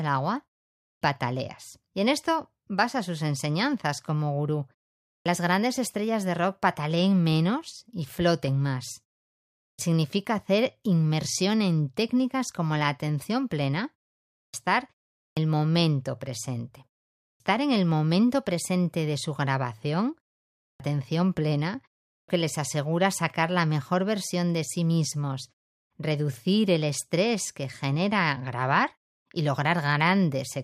el agua pataleas. Y en esto basa sus enseñanzas como gurú, las grandes estrellas de rock pataleen menos y floten más, significa hacer inmersión en técnicas como la atención plena estar el momento presente. Estar en el momento presente de su grabación atención plena que les asegura sacar la mejor versión de sí mismos, reducir el estrés que genera grabar y lograr grandes